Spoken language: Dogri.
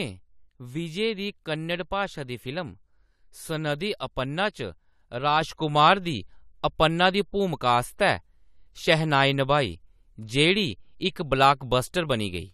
विजय दी कन्नड़ भाशा दी फिल्म सनदी अपन्ना च राजकुमार दी अपन्ना दी भूमका आस्तै शहनाई नभाई जेह्‌‌ड़ी इक ब्लाकबस्टर बनी गेई।